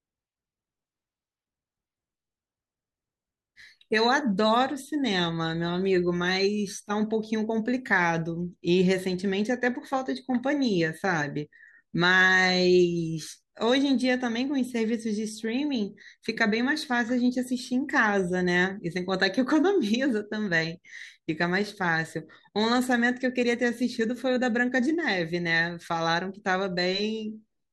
Eu adoro cinema, meu amigo, mas está um pouquinho complicado. E recentemente até por falta de companhia, sabe? Mas hoje em dia também com os serviços de streaming fica bem mais fácil a gente assistir em casa, né? E sem contar que economiza também. Fica mais fácil. Um lançamento que eu queria ter assistido foi o da Branca de Neve, né? Falaram que estava bem